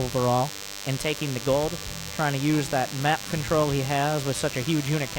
overall. And taking the gold. Trying to use that map control he has with such a huge unit